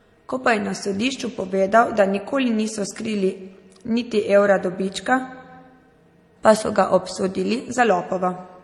Ko pa je na sodišču povedal da nikoli niso skrili niti evra dobička, pa so ga obsodili za lopova.